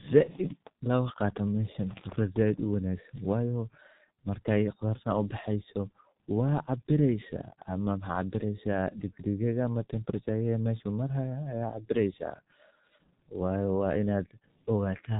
dhulka waa qalab muhiim u ah cilmibaarista beeraha iyo deegaanka, kaas oo loo adeegsado cabbiraadda heerkulka lakabyada kala duwan ee ciidda, si loo ogaado xaaladaha habboon ee koritaanka dhirta, laguna saadaaliyo wakhtiyada